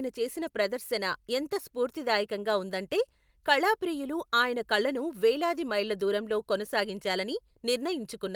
చేసిన ప్రదర్శన ఎంత స్ఫూర్తిదాయకంగా ఉందంటే, కళాప్రియులు ఆయన కళను వేలాది మైళ్ల దూరంలో కొనసాగించాలని నిర్ణయించుకున్నారు.